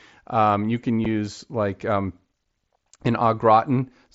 Um, you can use like um, an au gratin.